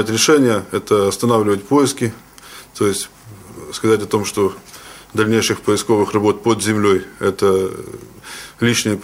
решение, это останавливать поиски. То есть сказать о том, что дальнейших поисковых работ под землей. Это лишнее